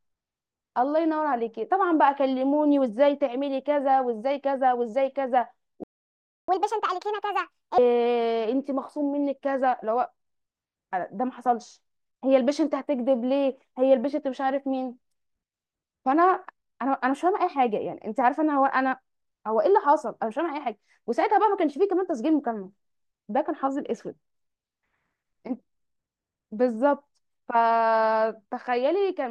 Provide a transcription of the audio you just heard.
الله ينور عليكي طبعا بقى كلموني وازاي تعملي كذا وازاي كذا وازاي كذا والبيشنت قالت لنا كذا إيه انت مخصوم منك كذا لو ده ما حصلش هي البيشنت هتكذب ليه هي البيشنت مش عارف مين فانا انا انا مش فاهمه اي حاجه يعني انت عارفه انا هو انا هو ايه اللي حصل انا مش فاهمه اي حاجه وساعتها بقى ما كانش فيه كمان تسجيل مكالمه ده كان حظي الاسود انت بالظبط فتخيلي كان